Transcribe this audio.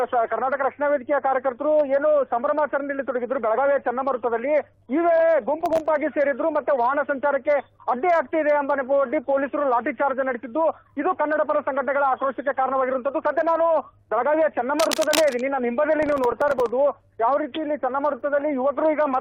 ಕರ್ನಾಟಕ ರಕ್ಷಣಾ ವೇದಿಕೆಯ ಕಾರ್ಯಕರ್ತರು ಏನು ಸಂಭ್ರಮಾಚರಣೆಯಲ್ಲಿ ತೊಡಗಿದ್ರು ಬೆಳಗಾವಿಯ ಚನ್ನಮರುತದಲ್ಲಿ ಇವೇ ಗುಂಪು ಗುಂಪಾಗಿ ಸೇರಿದ್ರು ಮತ್ತೆ ವಾಹನ ಸಂಚಾರಕ್ಕೆ ಅಡ್ಡಿ ಆಗ್ತಿದೆ ಎಂಬ ನೆಪವೊಡ್ಡಿ ಪೊಲೀಸರು ಲಾಠಿ ಚಾರ್ಜ್ ನಡೆಸಿದ್ದು ಇದು ಕನ್ನಡ ಪರ ಸಂಘಟನೆಗಳ ಆಕ್ರೋಶಕ್ಕೆ ಕಾರಣವಾಗಿರುವಂತದ್ದು ಸದ್ಯ ನಾನು ಬೆಳಗಾವಿಯ ಚನ್ನಮರುತದಲ್ಲೇ ಇದ್ದೀನಿ ನನ್ನ ಹಿಂಬದಲ್ಲಿ ನೀವು ನೋಡ್ತಾ ಇರಬಹುದು ಯಾವ ರೀತಿ ಇಲ್ಲಿ ಚನ್ನಮರುತದಲ್ಲಿ ಯುವಕರು ಈಗ